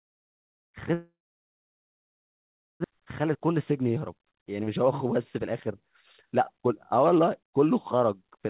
خطه خلت كل السجن يهرب يعني مش هو اخوه بس في الاخر لا كل اه والله كله خرج في